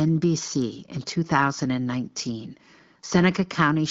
NBC in 2019, Seneca County